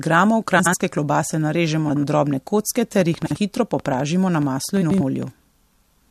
gramov kranjske klobase narežemo na drobne kocke ter jih na hitro popražimo na maslu in olju.